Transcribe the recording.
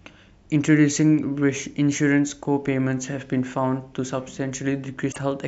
introducing wish insurance co payments have been found to substantially decrease health